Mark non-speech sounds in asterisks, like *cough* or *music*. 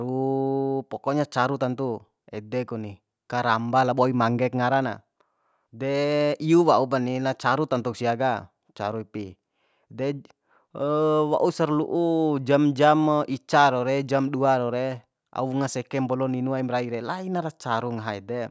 caru pokonya caru tantu ede ku ni karamba labo oi manggek ngara na de iu waupani na caru tantuk sia ka caru ipi de *hesitation* wausra lu'u jam jam mo ica rau re jam dua rau re ao unga seke mbolo ninu aim rai re lainara caru ngaha ede